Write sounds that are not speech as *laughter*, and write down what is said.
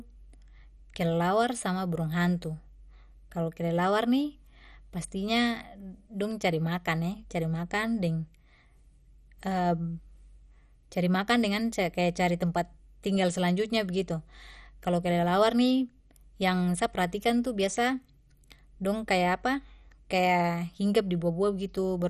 kelelawar sama burung hantu. Kalo kelelawar ni pastinya dong cari makan e, cari makan deng *hesitation* cari makan dengan kayak cari tempat tinggal selanjutnya begitu. Kalau kelelawar ni, yang sa perhatikan tu biasa dong kaya *hesitation* kaya hinggap di bua-bua begitu baru